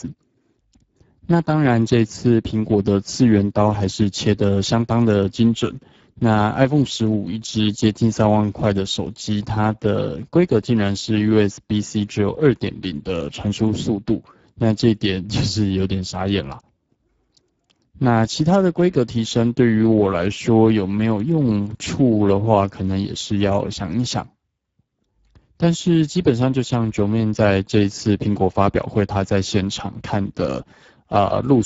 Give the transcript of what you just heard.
那当然，这次苹果的次元刀还是切得相当的精准。那 iPhone 十五，一只接近三万块的手机，它的规格竟然是 USB-C 只有二点零的传输速度，那这一点 就是有点傻眼了。那其他的规格提升对于我来说有没有用处的话，可能也是要想一想。但是基本上，就像九面在这一次苹果发表会，他在现场看的。啊，录